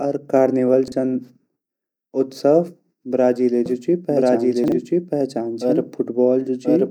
अर carnival जन उत्सव ब्राज़ीले जु ची पहचान छिन अर फुटबॉल जु ची